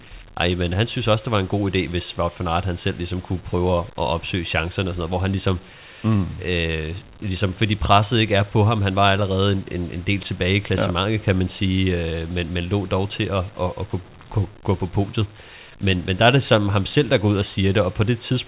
ej, men han synes også, det var en god idé, hvis Wout van Aert, han selv ligesom kunne prøve at opsøge chancerne og sådan noget, hvor han ligesom, mm. øh, ligesom fordi presset ikke er på ham, han var allerede en, en, en del tilbage i klassementet, ja. kan man sige, øh, men, men lå dog til at, at, at kunne, kunne gå på podiet. Men, men der er det som ham selv, der går ud og siger det, og på det tidspunkt,